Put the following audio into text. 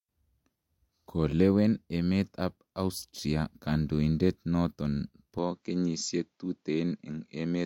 kolewen emet ab Astruia kandoindet noton bo kenyisiek tuten en emet